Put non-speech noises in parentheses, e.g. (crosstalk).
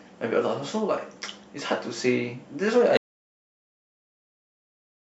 might be a lot so like (noise) it's hard to say that's why